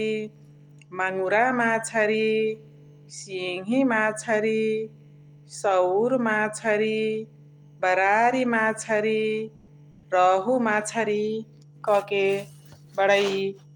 मङुरा माछरि, सिङ्ही माछरि, सौर माछरि, बाराअरी माछरि, रहु माछरी कके बणइ